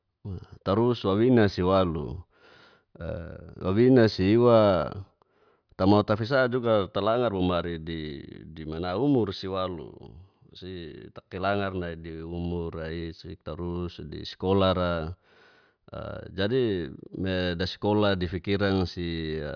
Tarus wawina si walu e wawina si iwa ta mau tafisa juga talangar bo mari di di mana umur si walu, si takilangar nai di umur i isi tarus disikola ra, a jadi me dasikola difikiran si